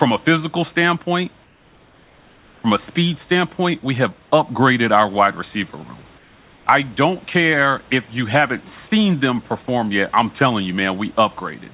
from a physical standpoint, from a speed standpoint, we have upgraded our wide receiver room. I don't care if you haven't seen them perform yet. I'm telling you, man, we upgraded.